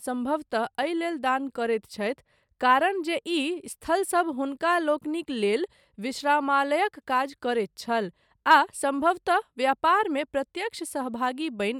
सम्भवतः एहि लेल दान करैत छथि, कारण जे ई स्थलसब हुनकालोकनिक लेल विश्रामालयक काज करैत छल आ सम्भवतः व्यापारमे प्रत्यक्ष सहभागी बनि